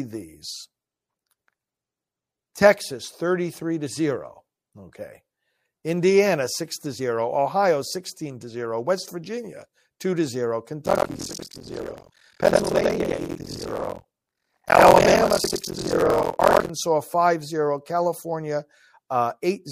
these Texas 33 to 0. Okay. Indiana 6 to 0, Ohio 16 to 0, West Virginia 2 to 0, Kentucky 6 to 0, Pennsylvania 8 to 0, Alabama 6 to 0, Arkansas 5-0, California uh,